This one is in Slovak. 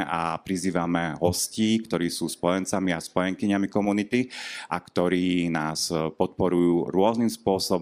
a prizývame hostí, ktorí sú spojencami a spojenkyňami komunity a ktorí nás podporujú rôznym spôsobom,